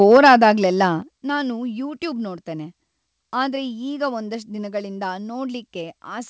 Bore ಆದಾಗ್ಲೆಲ್ಲ ನಾನು YouTube ನೋಡ್ತೇನೆ. ಆದ್ರೆ ಈಗ ಒಂದಷ್ಟ್ ದಿನಗಳಿಂದ ನೋಡ್ಲಿಕ್ಕೆ ಆಸಕ್ತಿ